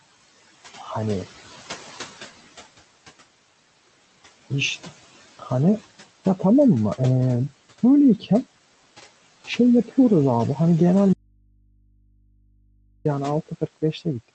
Hani işte hani ya tamam mı? Ee, böyleyken Şey yapıyoruz abi hani genel yani altı kırk beşte gittik